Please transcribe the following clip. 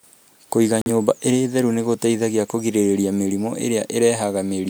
Kúiga nyũmba ĩrĩ theru nĩ gũteithagia kũgirĩrĩria mĩrimũ ĩrĩa ĩrehaga mĩrimũ.